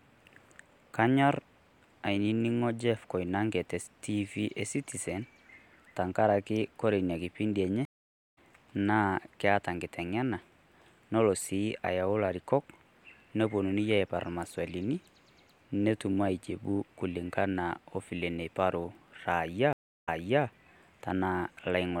Kanyorr ainining'o Jeff Koinange te Tiifii eCitizen tengaraki ore Ina kipindi enye naa keeta engitenge'ena nelo sii ayau ilarikok neponunui aiparr imaswalini netum aijibu okulingana o fiile naiparu rrayia naa ilaing'urak